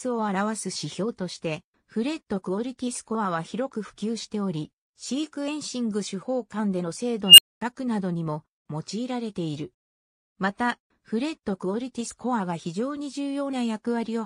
を表す指標として、フレットクオリティスコアは広く普及しており、シークエンシング手法間での精度較などにも用いられている。また、フレットクオリティスコアが非常に重要な役割を